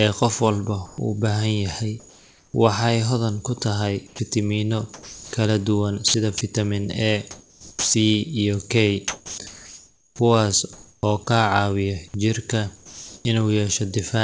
ee jidhka bini’aadamka uu si weyn ugu baahan yahay si uu si habsami ah u shaqeeyo. Waxay hodan ku tahay nafaqooyin badan sida fiitamiinno kala duwan, sida fitamin A, iyo K macdano, iyo fiilooyin dabiici khatarta cudurrada